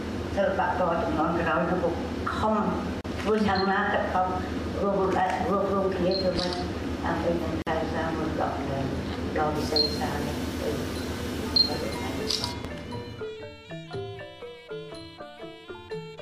ศิลปะก็จุดนอนเราท้าบุกข้มព្រោះខាងណាក៏ផងរួមរួមដែររួមរួមគ្នាទៅវិញដើម្បីនឹងការសាមួយដល់ដល់វិស័យសានេះទៅទូ